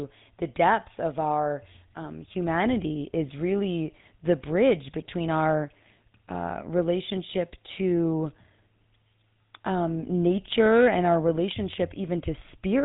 the depths of our um, humanity is really the bridge between our uh, relationship to um, nature and our relationship even to spirit